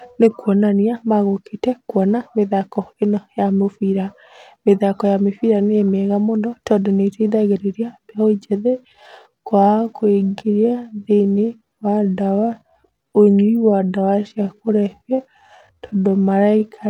Nĩ kuonania megũkĩte kũĩrorera mĩthako ĩno ya mũbira. Mĩthako ya mũbira nĩ ĩteithagĩrĩria anake makaga kũĩingĩria thĩinĩ wa ndawa, ũnyui wa ndawa cia kũrebia tondũ maraikara